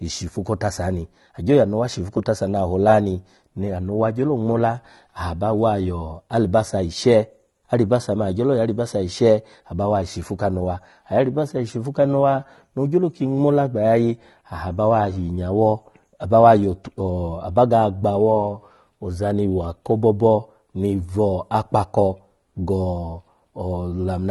shifu ko otasa ni, agyo ya anowa shifu ko otasa na hola ni, ni anowa gyolo ngmola aha abawa yo alibasa yishe, aribasa man agyo ya aribasa yishe abawa shifu kanowa aya aribasa shifu kanowa no ogyolo ki ngmola gbayayi aha bawa hi inyawo aba yo otu aba ga gba awo ozani wa ko obobo ni vo akpako go olamu